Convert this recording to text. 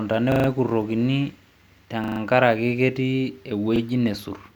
nekurokini tekaraki ketii ewueji nesurr